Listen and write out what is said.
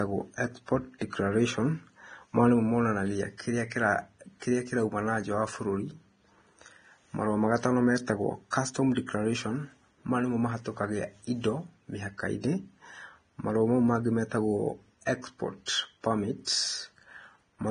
meetagwo export declaration. Maya nĩmo moonanagia kirĩa kĩrĩa kĩrauma nanja wa bũrũri. Marũa ma gatano meetagwo custom declaration. Maya nĩmo mahatũkagia indo mĩhaka-inĩ. Marũa mau mangĩ meetagwo export permit.